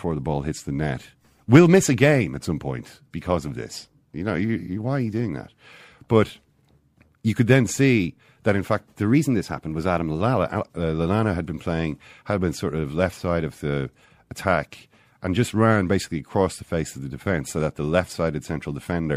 the ball hits the net. we Will miss a game at some point because of this. You know, you, you, why are you doing that? But you could then see that in fact the reason this happened was Adam Lallana, uh, Lallana had been playing, had been sort of left side of the attack and just ran basically across the face of the defence so that the left sided central defender